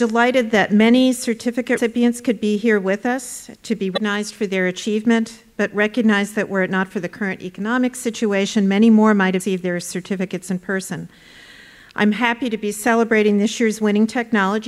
delighted that many certificate recipients could be here with us to be recognized for their achievement, but recognize that were it not for the current economic situation, many more might receive their certificates in person. I'm happy to be celebrating this year's winning technologies